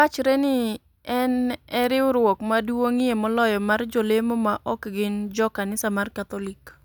Wachre ni en e riwruok maduong'ie moloyo mar jolemo maok gin jo kanisa mar Katholik.